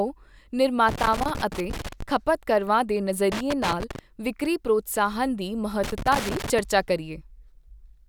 ਨਿਰਮਾਤਾਵਾਂ ਅਤੇ ਖਪਤਕਰਵਾਂ ਦੇ ਨਜ਼ਰੀਏ ਨਾਲ ਵਿਕਰੀ ਪ੍ਰੋਤਸਾਹਨ ਦੀ ਮਹੱਤਤਾ ਦੀ ਚਰਚਾ ਕਰੀਏ।